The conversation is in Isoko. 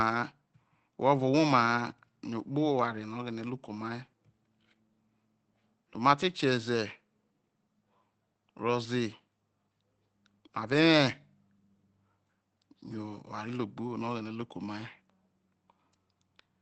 ha, ohwo ovo nwa oma ha, ya okpoware no oghene o ru ke̱ omai, no mate kieze rowo ze, ma be we, yo oware ulogbo no oghene oru ke̱ omai,